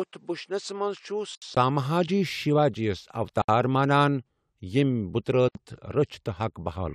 بُدھ بھُشنس منز چھُ سامًھا جی شِوا جِیس اوتار مانان ییمہِ بُتراتھ رٕچھِ تہٕ حق بہال